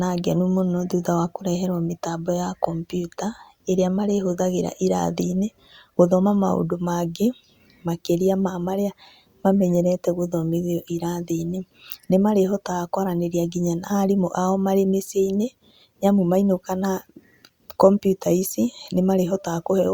ngenu mũno thuutha wa kũreherwo mĩtambo ya kompiuta ĩrĩa marĩhũthagĩra irathi-inĩ, gũthoma maũndũ mangĩ makĩria ma marĩa mamenyerete gũthomithio irathi-inĩ. Nĩmarĩhotaga kwaranĩria nginya na arimũ ao marĩ mĩciĩ-inĩ nĩamu mainũka na kompyuta ici nĩmarĩhotaga kũheywo